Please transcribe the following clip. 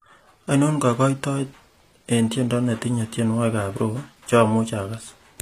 ainon kogoitoet en tiendo netinye tienwogik ab roho cheomuje agas